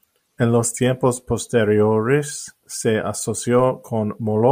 En los tiempos posteriores, se asoció con Moloch